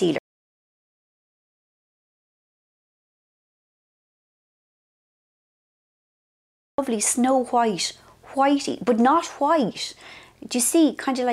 lovely snow white, whitey, but not white. Do you see? Kind of